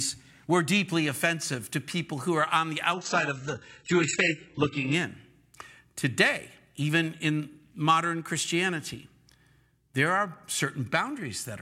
were deeply offensive to people who are on the outside of the Jewish faith looking in. Today, even in modern Christianity, there are certain boundaries that